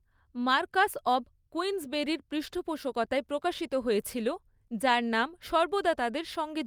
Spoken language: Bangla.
মার্কাস অব কুইন্সবেরির পৃষ্ঠপোষকতায় প্রকাশিত হয়েছিল, যার নাম সর্বদা তাদের সঙ্গে